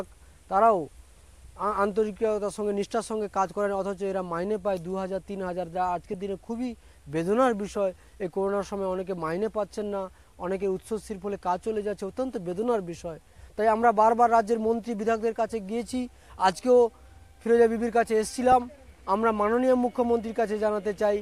তারাও আন্তরিকতার সঙ্গে নিষ্ঠার সঙ্গে কাজ করেন অথচ এরা মাইনে পায় দু হাজার তিন হাজার যা আজকের দিনে খুবই বেদনার বিষয় এই করোনার সময় অনেকে মাইনে পাচ্ছেন না অনেকে উৎসস্থির ফলে কাজ চলে যাচ্ছে অত্যন্ত বেদনার বিষয় তাই আমরা বারবার রাজ্যের মন্ত্রী বিধায়কদের কাছে গিয়েছি আজকেও ফিরোজা বিবির কাছে এসছিলাম আমরা মাননীয় মুখ্যমন্ত্রীর কাছে জানাতে চাই